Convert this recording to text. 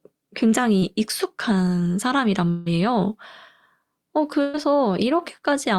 굉장히 익숙한 사람이란 말이에요. 어, 그래서 이렇게까지